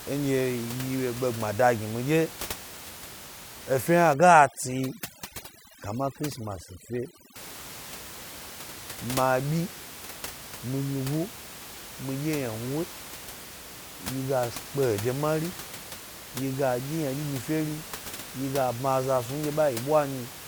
nɗye yi be gbmada gi midye efe ina ga tsi, kama crismaasi fe ma mi byigo midye ynango yi ga pke ede mari, dyi ynadyi ge feri yiga pma aza snu ndye ba yi ɓwa nyi ge.